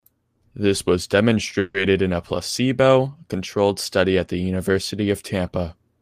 This was demonstrated in a placebo-controlled study at the University of Tampa.